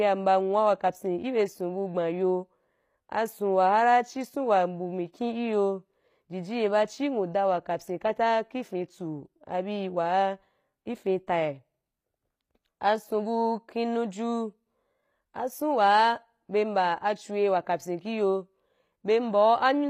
ya mba anwua w kapyin ki bye ason bu gbanyo asoa ra chi son wa mbu mikim i yo jiji ye ba chi nwuda wa kapyin kata ki fen tsu abuí waa i fen atai ason bu kenuju ason wa be mba a chu hoí wa kapyin ki yo bye mba